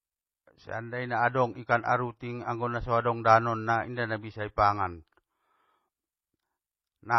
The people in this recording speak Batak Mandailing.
seandaina adong ikan aruting anggo naso adaong danonna inda nabisa i pangan, na